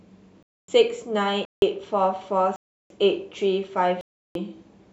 six nine eight four four eight three five three